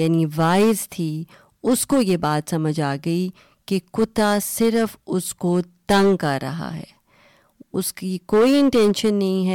یعنی وائز تھی اس کو یہ بات سمجھ آ گئی کہ کتا صرف اس کو تنگ کر رہا ہے اس کی کوئی انٹینشن نہیں